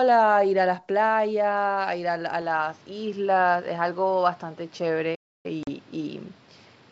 sola, ir a las playas, a ir a, la- a las islas, es algo bastante chévere y, y bastante